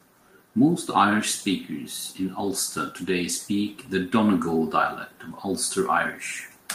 Most Irish speakers in Ulster today speak the Donegal dialect of Ulster Irish.